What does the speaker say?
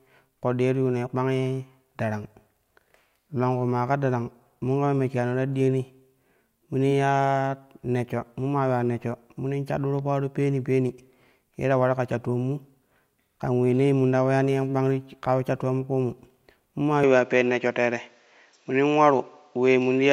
ƙoɗɗi ye ti yuno kpangi darangi longku maa ka darang mun kama me shanu ta diyani munin ya neshsho mun maa yuwa neshsho, miynin shadduru paro peni peni ye ta ularu ka sha toommu kan uleenee mun ta uleyani yen kpang ti, ka ule sha toom kuumu mun maa yuuwa pen neshsho teere munin ularu ulee num ti